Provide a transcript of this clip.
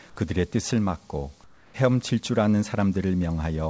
그들의 뜻을 막고 헤엄칠 줄 아는 사람들을 명하여